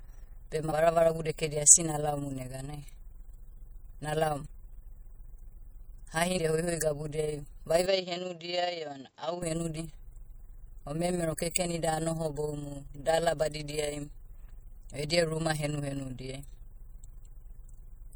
bema varavaragu dekedia asi nalaomu neganai. Nalaom, hahine edia hoihoi gabudiai, vaivai henudiai evana au henudiai, o memero keken ida anohoboumu dala badidiai, edia ruma henuhenudiai.